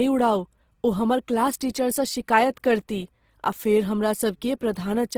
नहि उड़ाउ। ओ हमर क्लास टीचरसँ शिकायत करतीह आ फेर हमरा सभकेँ प्रधानाचार्य